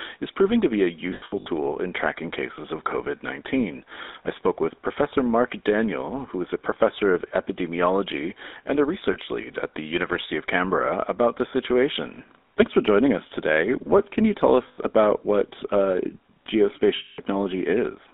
is proving to be a useful tool in tracking cases of COVID 19. I spoke with Professor Mark Daniel, who is a professor of epidemiology and a research lead at the University of Canberra, about the situation. Thanks for joining us today. What can you tell us about what uh, geospatial technology is?